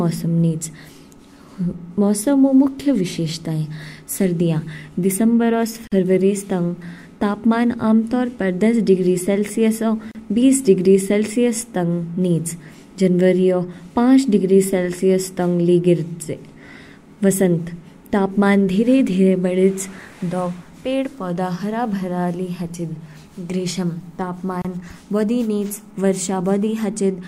मौसम निच। मौसम ऊ मुख्य विशेषताएं। सर्दियाँ, दिसंबर स फरवरीस तंग तापमान आमतौर पर दस डिग्री सेलसियस ओ बीस डिग्री सेलसियस निच, जनवरीऔ पांच डिग्री सेलसियस तंग ली गिरच। वसंत, तापमान धीरे धीरे बढ़ेच दौ पेड़ पौधे हरेभरे ली हाचिद। ग्रीष्म, तापमान बौधि निच, वर्षा बौधि हाचिद,